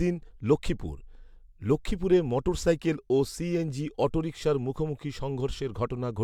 লক্ষ্মীপুর, লক্ষ্মীপুরে মোটরসাইকেল ও সিএনজি অটোরিক্সার মুখোমুখি সংঘর্ষের ঘটনা